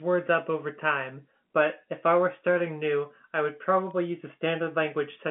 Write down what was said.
words up over time, but if I were starting new I would probably use a standard language such